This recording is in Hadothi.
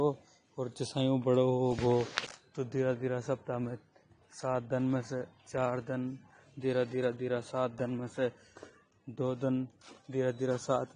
ओर जसा ही ऊ बड़ों हो गो तो धीरा धीरा सप्ताह के सात दन में से चार डन। धीरा-धीरा सात दन में से दो दन।